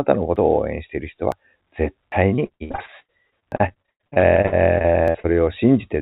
たのことを応援している人は絶対にいます。ねえー、それを信じて